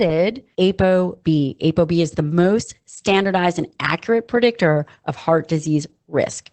added ApoB. ApoB is the most standardized and accurate predictor of heart disease risk.